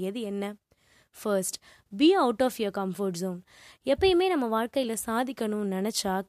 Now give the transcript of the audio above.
வேண்டியது என்ன first be out of your comfort zone எப்பயுமே நம்ம வாழ்க்கையில் சாதிக்கணும்னு நினச்சா